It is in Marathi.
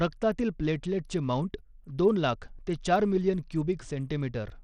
रक्तातील प्लेटलेटचे माउंट, दोन लाख ते चार मिलियन क्यूबिक सेंटीमीटर